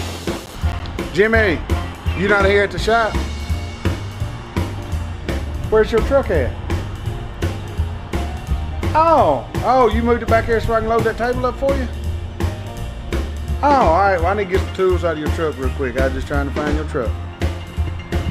is. Jimmy, you not here at the shop? Where's your truck at? Oh, oh, you moved it back here so I can load that table up for you? Oh, all right. Well, I need to get some tools out of your truck real quick. I was just trying to find your truck.